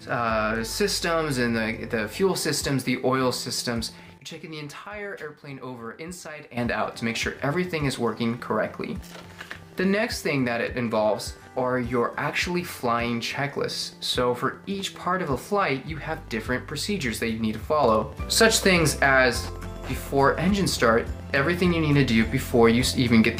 uh, systems and the, the fuel systems, the oil systems. You're checking the entire airplane over inside and out to make sure everything is working correctly. The next thing that it involves are your actually flying checklists. So for each part of a flight, you have different procedures that you need to follow. Such things as before engine start, everything you need to do before you even get